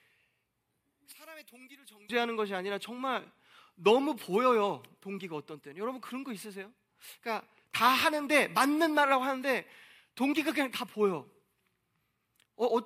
사람의 동기를 정죄하는 것이 아니라 정말 너무 보여요. 동기가 어떤 때는. 여러분 그런 거 있으세요? 그러니까 다 하는데 맞는 말이라고 하는데 동기가 그냥 다 보여. 어,